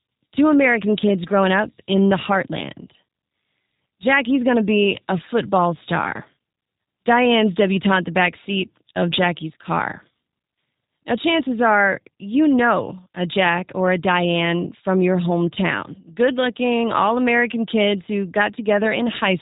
two American kids growing up in the heartland. Jackie's gonna be a football star. Diane's debutante the back seat of Jackie's car. Now, chances are you know a Jack or a Diane from your hometown. Good looking, all American kids who got together in high